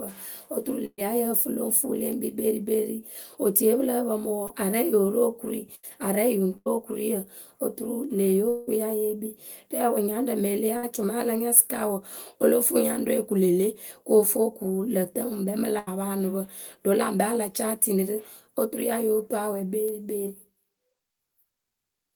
pǝ oturu le yǝ fɨ yo yóo fuu le ŋ kpii kperikperi. Otuiye pǝ lǝ́ǝ pǝmǝ wǝǝ, arɛɛ yóo ru okurui, arɛɛ yǝ ŋ ru okuruyǝ oturu lŋle yo fuu ya ye kpii rɛɛwǝ nyaŋrǝ mǝŋ e le yee acʊma wǝ́ a la nya sɩka wǝǝ, o lóo fuu nyaŋrǝwe o ku lë le, ko fuu o ku lǝ̈ tǝ ŋwǝ ŋkpɛ mǝ lä paanʊpǝ ɖo lä ŋkpɛ a la caa e tini rǝ oturu ya yóo toŋ awɛ kperikperi.